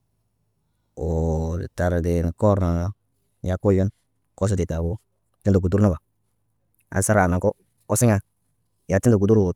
woo tarden kor ŋgaga yakoyon koso de tabo. Təndə gudur naba. Asara naŋg ko oseɲa. Yaa tində guduru